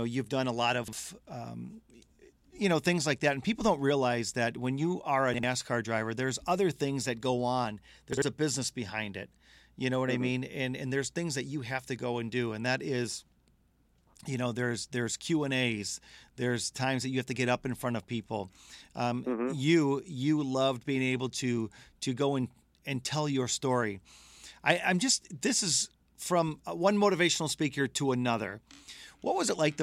you've done a lot of um, you know things like that, and people don't realize that when you are a NASCAR driver, there's other things that go on. There's a business behind it. You know what mm-hmm. I mean? And and there's things that you have to go and do, and that is you know there's there's q and a's there's times that you have to get up in front of people um, mm-hmm. you you loved being able to to go and and tell your story I, i'm just this is from one motivational speaker to another what was it like the